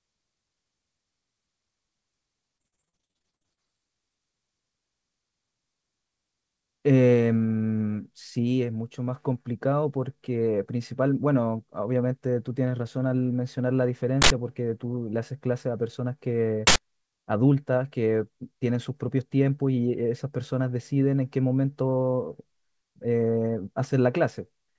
Em, sí, es mucho más complicado porque principal, bueno, obviamente tú tienes razón al mencionar la diferencia porque tú le haces clases a personas que adultas que tienen sus propios tiempos y esas personas deciden en qué momento eh, hacer la clase.